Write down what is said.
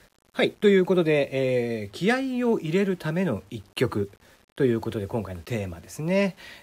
はい。ということで、えー、気合を入れるための一曲ということで、今回のテーマですね。